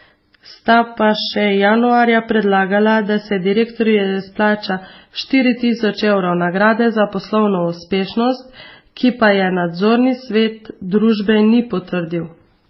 Sta pa še januarja predlagala, da se direktorju izplača štiri tisoč evrov nagrade za poslovno uspešnost, ki pa je nadzorni svet družbe ni potrdil.